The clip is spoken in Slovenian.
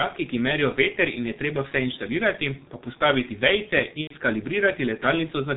ki merijo veter in je treba vse inštalirati, pa postaviti vejice skalibrirati letalnico za